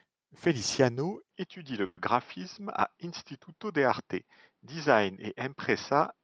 Feliciano étudie le graphisme à Instituto de Arte, Design e Empresa de